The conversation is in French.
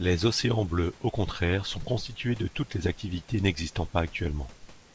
Les océans bleus, au contraire, sont constitués de toutes les activités n'existant pas actuellement.